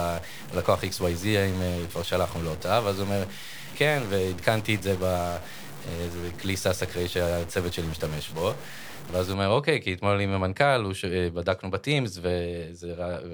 ללקוח XYZ, האם כבר שלחנו לו אותה, ואז הוא אומר, כן, ועדכנתי את זה באיזה כלי סאס אקראי שהצוות שלי משתמש בו. ואז הוא אומר, אוקיי, כי אתמול עם המנכ"ל, ש... אה, בדקנו בטימס, וראינו